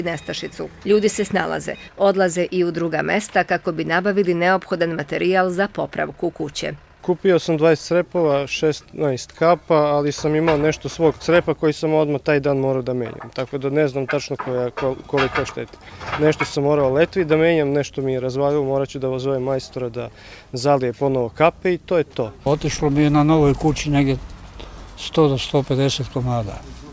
nestašicu. Ljudi se snalaze, odlaze i u druga mesta kako bi nabavili neophodan materijal za popravku kuće. Kupio sam 20 crepova, 16 kapa, ali sam imao nešto svog crepa koji sam odmah taj dan morao da menjam. Tako da ne znam tačno koliko šteti. Nešto sam morao letvi da menjam, nešto mi je razvalio, morat ću da vozove majstora da zalije ponovo kape i to je to. Otišlo mi je na novoj kući negdje 100 do 150 komada.